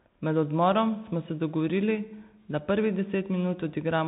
Med odmorom smo se dogovorili, da prvih deset minut odigramo